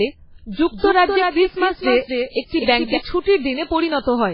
যুক্তরাজ্যে Christmas day একটি bank ছুটির দিনে পরিণত হয়।